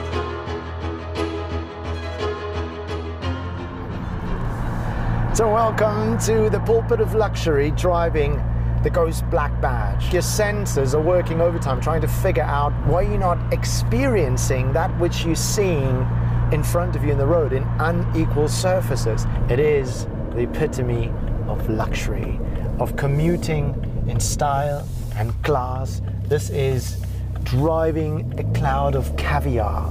So welcome to the pulpit of luxury driving the Ghost Black Badge. Your senses are working overtime trying to figure out why you're not experiencing that which you're seeing in front of you in the road in unequal surfaces. It is the epitome of luxury, of commuting in style and class. This is driving a cloud of caviar.